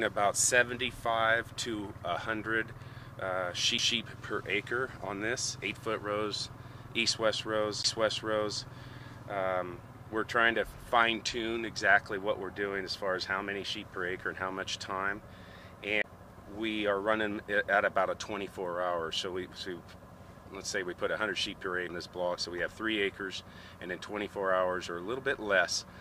about 75 to 100 uh, sheep per acre on this, 8 foot rows, east-west rows. Um, we're trying to fine tune exactly what we're doing as far as how many sheep per acre and how much time. And we are running at about a 24 hour, so we, so let's say we put 100 sheep per acre, on this block, so we have three acres, and in 24 hours or a little bit less,